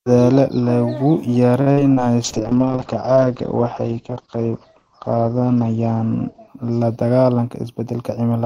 Dadaallada lagu yareynayo isticmaalka caaga waxay ka qaybqaadanayaan la dagaalanka isbeddelka cimilada.